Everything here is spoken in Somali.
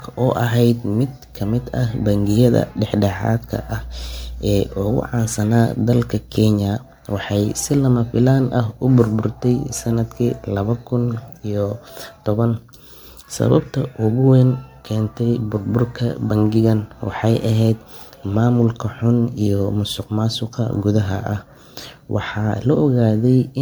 oo ahayd mid ka mid ah bangiyada dhexdhexaadka ah ee ugu caansanaa dalka Kenya, waxay si lama filaan ah u burburtay sanadkii laba kun iyo lix iyo toban. Sababta ugu weyn ee keentay burburka bangigan waxay ahayd maamulka xun iyo musuqmaasuq gudaha ah. Waxaa la ogaaday